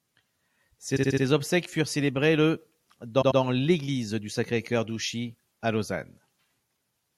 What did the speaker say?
Ses obsèques furent célébrées le dans l’église du Sacré-Cœur d’Ouchy, à Lausanne.